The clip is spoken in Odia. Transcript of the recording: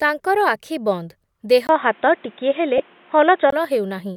ତାଙ୍କର ଆଖି ବନ୍ଦ୍, ଦେହ ହାତ ଟିକିଏ ହେଲେ ହଲଚଲ ହେଉନାହିଁ ।